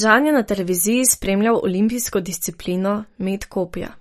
Žan je na televiziji spremljal olimpijsko disciplino, met kopja.